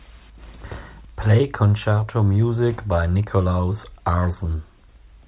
Play concerto music by Nicholaus Arson.